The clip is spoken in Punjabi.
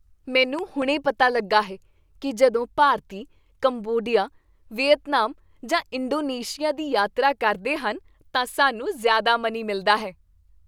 ਮੈਨੂੰ ਹੁਣੇ ਪਤਾ ਲੱਗਾ ਹੈ ਕੀ ਜਦੋਂ ਭਾਰਤੀ ਕੰਬੋਡੀਆ, ਵੀਅਤਨਾਮ, ਜਾਂ ਇੰਡੋਨੇਸ਼ੀਆ ਦੀ ਯਾਤਰਾ ਕਰਦੇ ਹਨ ਤਾਂ ਸਾਨੂੰ ਜ਼ਿਆਦਾ ਮਨੀ ਮਿਲਦਾ ਹੈ।